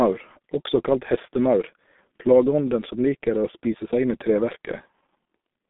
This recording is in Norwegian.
også kalt hestemaur, plageånden som liker å spise seg inn i treverket?